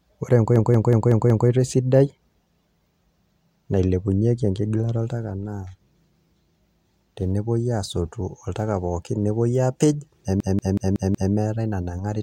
Ore enkoitoi sidai nailepunyieki enkigilata oltaka naa tenepuoi aasotu olataka pookin nepuoi aapej nemeetai nanang'ari